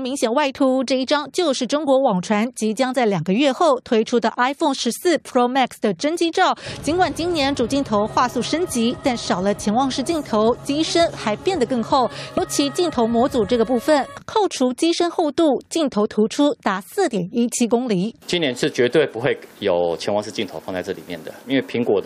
明显外凸，这一张就是中国网传即将在两个月后推出的 iPhone 十四 Pro Max 的真机照。尽管今年主镜头画素升级，但少了潜望式镜头，机身还变得更厚，尤其镜头模组这个部分，扣除机身厚度，镜头突出达四点一七公里。今年是绝对不会有潜望式镜头放在这里面的，因为苹果